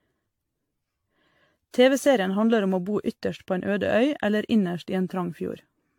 TV-serien handler om å bo ytterst på en øde øy eller innerst i en trang fjord.